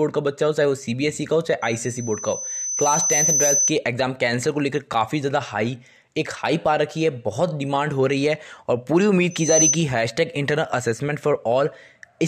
board का बच्चा हो चाहे वो सीबीएसई e का हो चाहे आईसीएसई बोर्ड e का हो क्लास टेंथ एंड ट्वेल्थ के एग्जाम कैंसर को लेकर काफ़ी ज़्यादा हाई एक हाई पा रखी है बहुत डिमांड हो रही है और पूरी उम्मीद की जा रही कि hash internal assessment for all